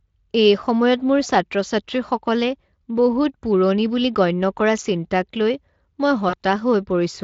এই সময়ত মোৰ ছাত্ৰ ছাত্ৰীসকলে বহুত পুৰণি বুলি গণ্য কৰা চিন্তাক লৈ মই হতাশ হৈ পৰিছোঁ।